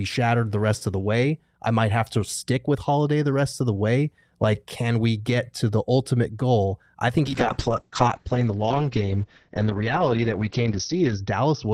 be shattered the rest of the way. I might have to stick with Holiday the rest of the way. Like, can we get to the ultimate goal? I think he got pl- caught playing the long game. And the reality that we came to see is Dallas was